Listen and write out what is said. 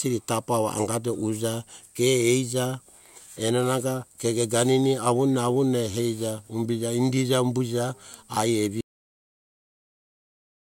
wasiri tapa awo angato uja ke ija inanaka keke ganinine hija wande - wande indija humbija ai evija,